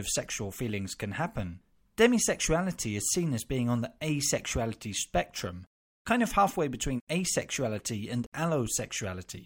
of sexual feelings can happen. Demisexuality is seen as being on the asexuality spectrum, kind of halfway between asexuality and allosexuality,